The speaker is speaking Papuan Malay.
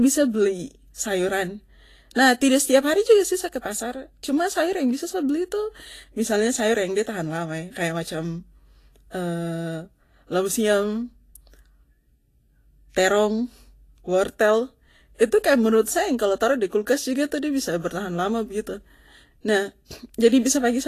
beli sayuran nah tidak setiap hari juga sih sa kepasar cuma sayur yang biasa sa beli itu misalnya sayur yang de tahan lama kaya macam labu siam terong wortel itu kaya menurut saya kalo tra taro di kulkas juga de bisa bertahan lama begitu nah jadi besok pagi sa